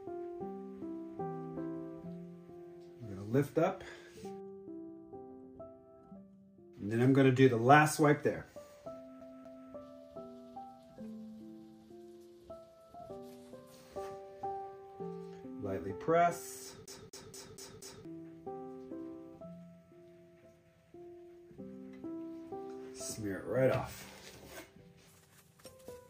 I'm gonna lift up. And then I'm gonna do the last swipe there. Lightly press. Smear it right off.